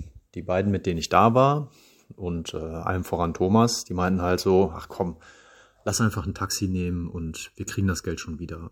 die beiden, mit denen ich da war und äh, allem voran Thomas, die meinten halt so, ach komm, lass einfach ein Taxi nehmen und wir kriegen das Geld schon wieder.